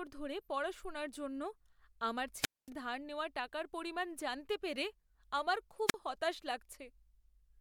ধরে পড়াশোনার জন্য আমার ধার নেওয়া টাকার পরিমাণ জানতে পেরে আমার খুব হতাশ লাগছে।